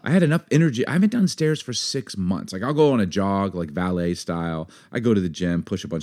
I had enough energy. I haven't done stairs for six months. Like I'll go on a jog, like valet style. I go to the gym, push a bunch